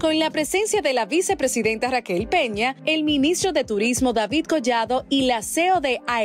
Con la presencia de la vicepresidenta Raquel Peña, el ministro de Turismo David Collado y la CEO de